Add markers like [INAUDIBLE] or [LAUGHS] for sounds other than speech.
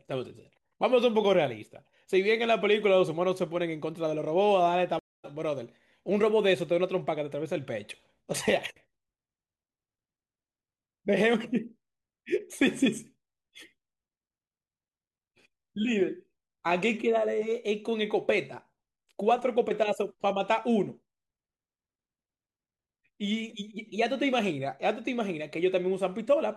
seamos sinceros. Vamos a ser un poco realistas. Si bien en la película los humanos se ponen en contra de los robots a darle tablazo, brother, un robot de eso te da una trompa que te atraviesa el pecho. O sea, [LAUGHS] dejemos. Sí, sí, sí. Líder. Aquí hay que darle es con escopeta. Cuatro escopetazos para matar uno. Y, y- y ya tú te imaginas, ya tú te imaginas que ellos también usan pistola